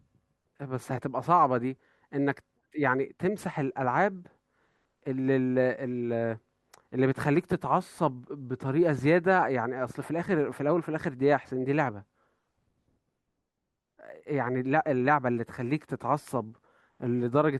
بس هتبقى صعبه دي انك يعني تمسح الالعاب اللي اللي اللي بتخليك تتعصب بطريقة زيادة يعني اصل في الاخر في الاول في الاخر دي يا حسين دي لعبة يعني لا اللعبة اللي تخليك تتعصب لدرجة